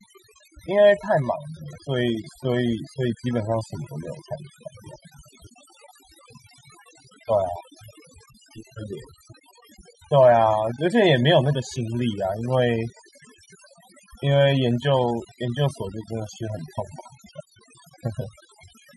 因为太忙了，所以所以所以基本上什么都没有参加，这样。对啊，很可怜。对啊，而且也没有那个心力啊，因为因为研究研究所就真的是很痛苦这样。